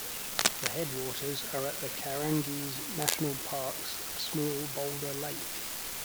The headwaters are at the Kahurangi National Park's small Boulder Lake.